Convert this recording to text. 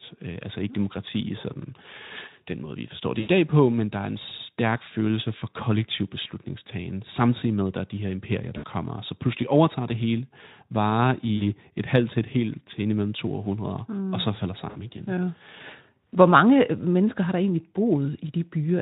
øh, altså ikke demokrati i sådan den måde, vi forstår det dag på, men der er en stærk følelse for kollektiv beslutningstagen, samtidig med, at der er de her imperier, der kommer, så pludselig overtager det hele, varer i et halvt til et helt til mellem to århundreder, mm. og så falder sammen igen. Ja. Hvor mange øh, mennesker har der egentlig boet i de byer,